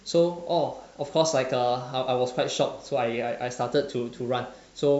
so orh of course like err I I was quite shocked so I I I started to to run so